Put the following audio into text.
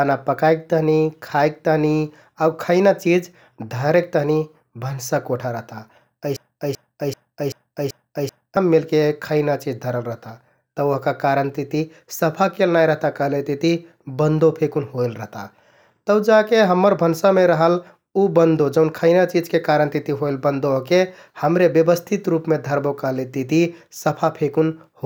पकाइक तहनि, खाइक तहनि आउ खैना चिझ धरेक तहनि भन्सा कोठा रहता । मेलके खैना चिझ धरल रहता । तौ ओहका कारण तिति सफा केल नाइ रहता कहलेतिति बन्दो फेकुन होइल रहता । तौ जाके हम्मर भन्सामे रहल उ बन्दो जौन खैना चिझके कारणतिति होइल बन्दो ओहके हमरे ब्यवस्थित रुपमे धरबो कहलेतिति सफा फेकुन